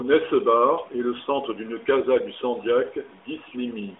Nessebar est le centre d'une kaza du sandjak d'Islimye.